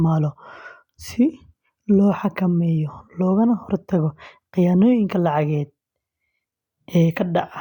si loo xakameeyo loogana hortago khiyaanooyinka lacageed ee ka dhaca